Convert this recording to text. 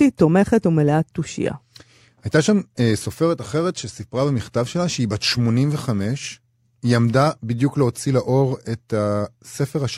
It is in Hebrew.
תומכת ומלאת תושייה. הייתה שם אה, סופרת אחרת שסיפרה במכתב שלה שהיא בת 85, היא עמדה בדיוק להוציא לאור את הספר